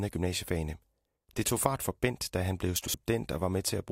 af gymnasiefagene. Det tog fart for Bent, da han blev student og var med til at bruge